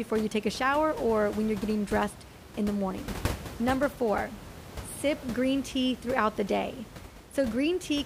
before you take a shower or when you're getting dressed in the morning. Number four, sip green tea throughout the day. So, green tea